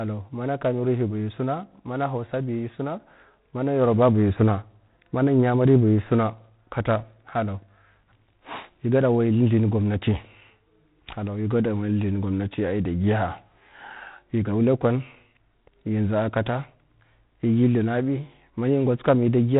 Halaw mana kanmiba isuna mana hausa ba isuna mana yaruba ba tsuma mana yamiri ba isuna kata halaw igada wai ndslin gomnati ai gada giya a’ igaw lekol i nzaw kata i gi slinabi i